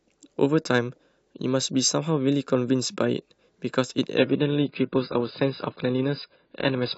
over time we must be somehow really convinced by it because it evidently cripples our sense of cleanliness and